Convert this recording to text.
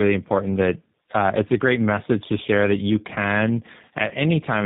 really important that uh, it's a great message to share that you can at any time